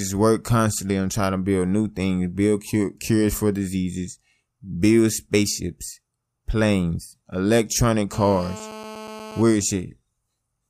just work constantly on trying to build new things, build cure, cures for diseases, build spaceships, planes, electronic cars, weird shit